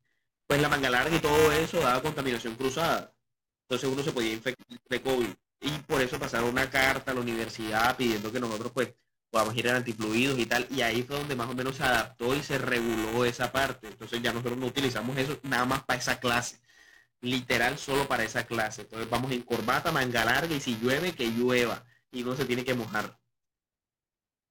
pues la manga larga y todo eso daba contaminación cruzada. Entonces uno se podía infectar de COVID. Y por eso pasaron una carta a la universidad pidiendo que nosotros pues podamos ir al antifluidos y tal. Y ahí fue donde más o menos se adaptó y se reguló esa parte. Entonces ya nosotros no utilizamos eso nada más para esa clase literal solo para esa clase. Entonces vamos en corbata, manga larga y si llueve, que llueva y no se tiene que mojar.